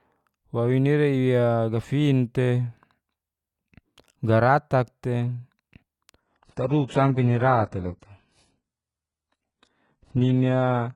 wawina i a gafin te garatak te taruk sampe nai ra teloka. nini a